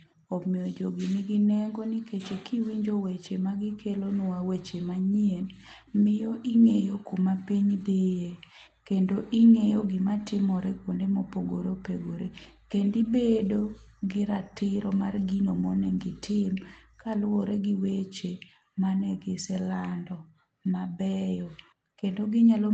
Omiyo jogi nigi nengo nikech kiwinjo weche magi kelonwa weche manyien miyo ing'eyo kuma piny dhie. Kendo ing'eyo gima timore kuonde mopogore opogore. Kendo ibedo gi ratiro mar gino monengo itim kaluoregi weche mane giselando mabeyo. Kendo ginyalo